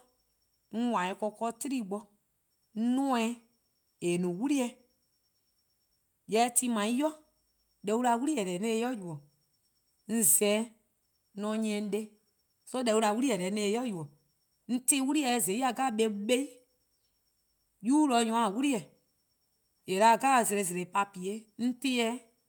'on :wan-dih ken 'weh 'do 'kpa :gwie: 'i, 'on 'duo:-eh 'weh :eh no-a 'wlii-eh, :yee 'de ti :dao' 'i deh an 'da-dih-a 'wlii-eh deh 'on se 'i yubo:, 'on za-eh 'de 'de 'on 'nyi-eh 'on 'de. So deh an 'da-dih 'wli-eh deh 'on se-eh 'i yubo:. 'On tehn 'wli-eh dih 'weh :zai' eh 'beh 'i, yubu' 'de nyor+-a 'wli-eh:, :eh :daa 'jeh zlo :zlooo: pa 'de :pebeheh:.